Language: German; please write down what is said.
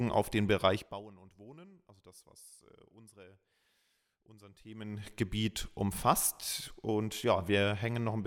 auf den Bereich Bauen und Wohnen, also das, was äh, unsere unseren Themengebiet umfasst. Und ja, wir hängen noch ein